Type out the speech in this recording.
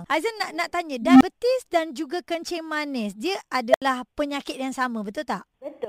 Haizan nak, nak tanya, diabetes dan juga kencing manis, dia adalah penyakit yang sama betul tak? Betul.